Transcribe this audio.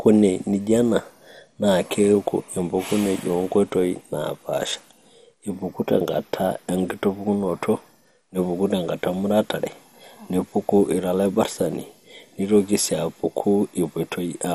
naijo ena ,naa keku empukune oo nkoitoi napaasha. epuku tenkata enkitubullunoto, epuku tenkata emuratare, nepuku tenkata olabrtani. neitoki sii apuku epoitoi